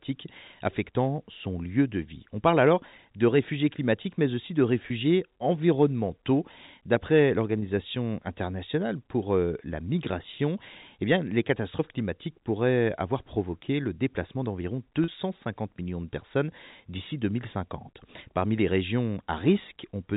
affectant son lieu de vie. On parle alors de réfugiés climatiques mais aussi de réfugiés environnementaux. D'après l'Organisation internationale pour euh, la migration, eh bien, les catastrophes climatiques pourraient avoir provoqué le déplacement d'environ 250 millions de personnes d'ici 2050. Parmi les régions à risque, on peut